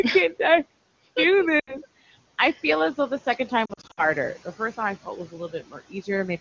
can't I do this? I feel as though the second time was harder. The first time I felt was a little bit more easier. Maybe